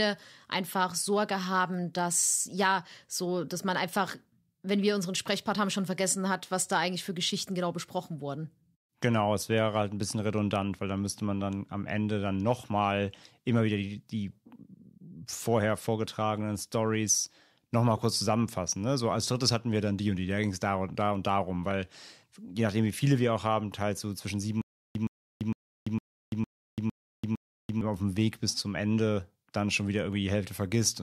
einfach Sorge haben, dass ja, so, dass man einfach, wenn wir unseren Sprechpart haben, schon vergessen hat, was da eigentlich für Geschichten genau besprochen wurden. Genau, es wäre halt ein bisschen redundant, weil dann müsste man dann am Ende dann nochmal immer wieder die, die vorher vorgetragenen Stories nochmal kurz zusammenfassen. Ne? So als drittes hatten wir dann die und die, da ging es da und da und darum, weil je nachdem, wie viele wir auch haben, teils so zwischen sieben eben auf dem Weg bis zum Ende dann schon wieder irgendwie die Hälfte vergisst und